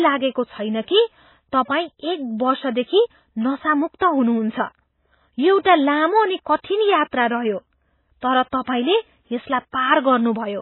लागेको छैन कि तपाईँ एक वर्षदेखि नसामुक्त हुनुहुन्छ! यो एउटा लामो अनि कठिन यात्रा रह्यो, तर तपाईँले यसलाई पार गर्नुभयो!